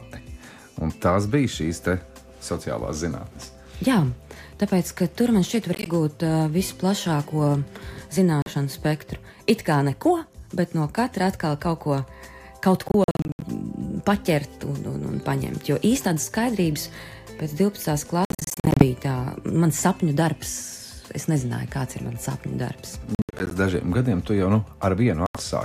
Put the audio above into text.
pati. Un tās bija šīs sociālās zinātnes. Jā, tāpēc, ka tur man šķiet, var iegūt uh, visplašāko zināšanu spektru. It kā neko, bet no katra atkal kaut ko. Kaut ko paķert un, un, un paņemt. Jo īstenībā tādas skaidrības pēc 12. klases nebija. Tā. Man sapņu darbs es nezināju, kāds ir mans sapņu darbs. Bet pēc dažiem gadiem tu jau nu, ar vienu atsāki